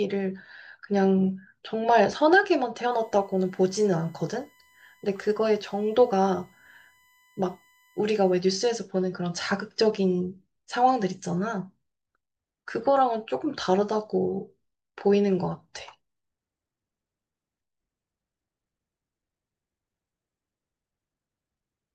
그냥 정말 선하게만 태어났다고는 보지는 않거든? 근데 그거의 정도가 막 우리가 왜 뉴스에서 보는 그런 자극적인 상황들 있잖아. 그거랑은 조금 다르다고 보이는 것 같아.